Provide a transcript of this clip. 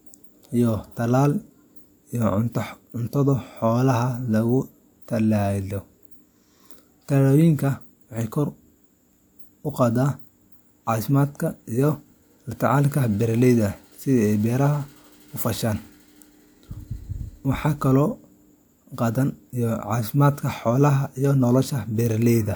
talaal iyo cunto xoolaha loogu talagalay. Tallaabooyinkan waxay kor u qaadaan wax-soosaarka, caafimaadka xoolaha, iyo nolosha beeraleyda.